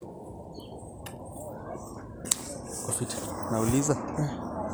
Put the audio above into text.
meekure etii ina toki duo niyieu olduka lang, kake ketii nkulie naanyanyukie